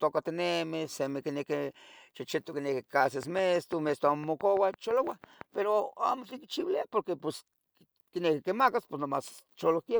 mototocatinimeh, simi queniquih, chechetu icniqui cahsis mestu, mestu amo mocaua, cholua, pero amo tlen quichiuilia porque pos quiniqui quimacas pos nomas cholohteua